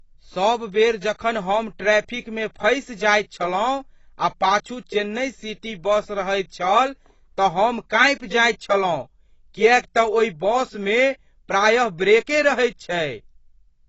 सब बेर जखन हम ट्रैफिकमे फँसि जाइत छलहुँ आ पाछू चेन्नइ सिटी बस रहैत छल तऽ हम काँपि जायत छलहुँ किएक तऽ ओहि बससभमे प्रायेः ब्रेक रहैत छै।